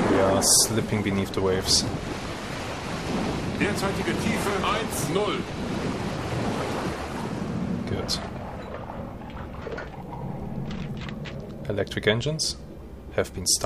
We are slipping beneath the waves. Derzeitige Tiefe 1-0. Good. Electric engines have been